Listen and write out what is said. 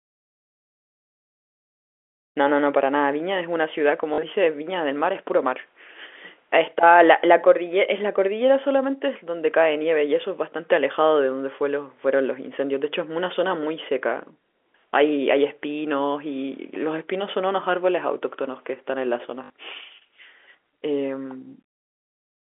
no, no, no, para nada. Viña es una ciudad, como dice, Viña del Mar es puro mar. Está la, la cordillera, es la cordillera solamente es donde cae nieve y eso es bastante alejado de donde fue los, fueron los incendios. De hecho, es una zona muy seca. Hay, hay espinos y los espinos son unos árboles autóctonos que están en la zona. Em,